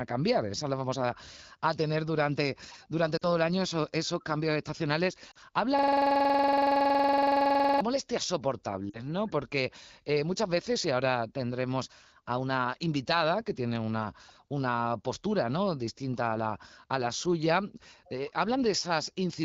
a cambiar, esas las vamos a, tener durante, durante todo el año, esos, esos cambios estacionales. Hablan molestias soportables, ¿no? porque eh, muchas veces, y ahora tendremos a una invitada que tiene una, una postura ¿no? distinta a la, a la suya, eh, hablan de esas